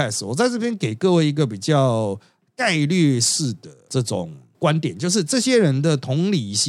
我在这边给各位一个比较概率式的这种观点，就是这些人的同理心、